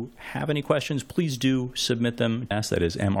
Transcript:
have any questions, please do submit them DNS, that is